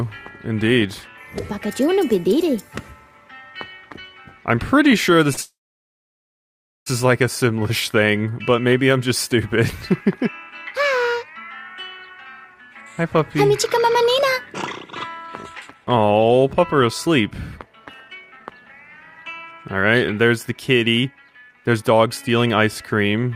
Indeed. I'm pretty sure this is like a Simlish thing, but maybe I'm just stupid. Hi, puppy. Hamichika Mama Nina. Oh, pupper asleep. All right, and there's the kitty. There's dog stealing ice cream.